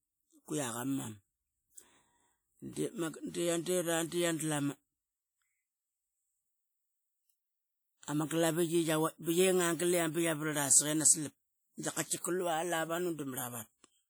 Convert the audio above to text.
nguiak ama mam. dep magat dia de ra diama glaviqi qi nging sak yian a slap daqatkika lua yia vanu dama Ravat